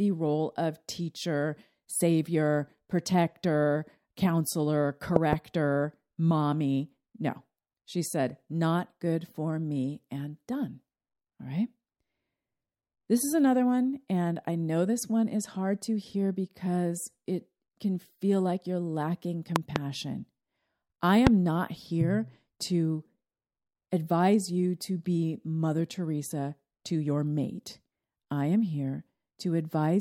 the role of teacher, savior, protector, counselor, corrector, mommy. No, she said, not good for me and done. All right. This is another one, and I know this one is hard to hear because it can feel like you're lacking compassion. I am not here to advise you to be Mother Teresa to your mate. I am here to advise